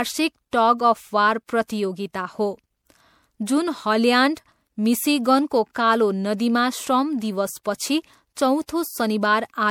वार्षिक tug of war प्रतियोगिता हो जुन हल्यान्ड, मिसिगनको कालो नदीमा श्रम दिवसपछि चौथो शनिबार